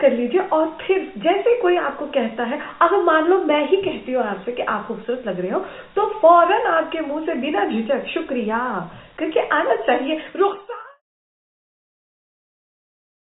कर लीजिए और फिर जैसे कोई आपको कहता है अगर मान लो मैं ही कहती हूँ आपसे कि आप खूबसूरत लग रहे हो तो फौरन आपके मुंह से बिना झिझक शुक्रिया करके आना चाहिए रुखसार उगालदान लेके आओ जी किधर थूकना